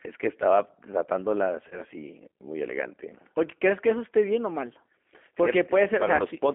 Es que estaba tratándola de ser así, muy elegante. Oye, ¿crees que eso esté bien o mal? Porque puede ser. Para los